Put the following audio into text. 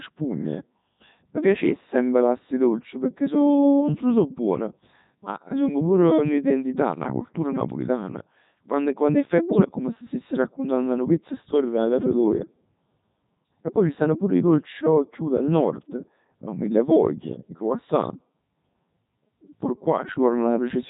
spugn. M' piacess 'a imparà sti dolci pecchè so, non sul so buon, ma song pur n'identità, 'na cultura napoletana. Quando, quann 'e faje buon è come si stiss raccuntann nu piezz storico d' 'a terra toja. E poi ci stann pur 'e dolci nu poc chiù del nord. Nu millefoglie, nu croissant. Pur qua c' vol 'na precisione